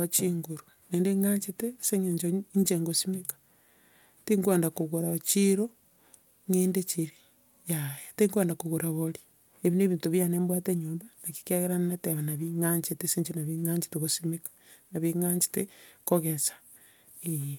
chinguru, naende ng'anchete ase eng'encho ninhe nkosimeka. Tinkogenda kogora echiro ng'ende chirii, yaya, tinkogenda kogora obori, ebio ne binto biane mbwate nyomba, naki kiagera nateba nabi ing'anchete ase eng'encho nabi ng'anchete gosimeka. Nabi ng'anchete, kogesa, eeh.